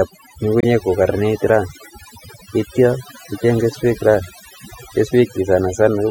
ngungunyek ko kararanitu ityo icheng keswek ra, keswekchi sanasana